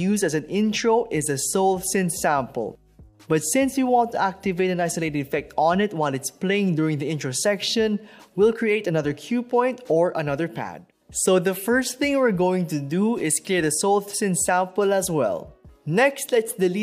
use as an intro is a soul synth sample. But since we want to activate an isolated effect on it while it's playing during the intro section, we'll create another cue point or another pad. So the first thing we're going to do is clear the soul synth sample as well. Next, let's delete